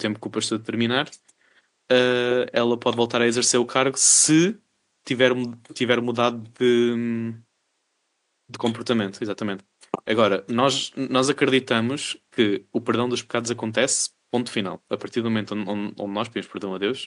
tempo que o pastor determinar, ah, ela pode voltar a exercer o cargo se tiver, mu- tiver mudado de, de comportamento, exatamente. Agora, nós, nós acreditamos que o perdão dos pecados acontece, ponto final. A partir do momento onde, onde- onde nós pedimos perdão a Deus,